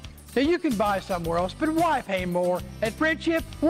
Now you can buy somewhere else, but why pay more at Friendship